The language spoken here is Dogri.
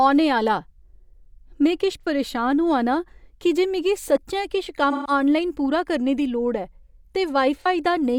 औने आह्‌ला "में किश परेशान होआ ना आं की जे मिगी सच्चैं किश कम्म आनलाइन पूरा करने दी लोड़ ऐ, ते वाई फाई दा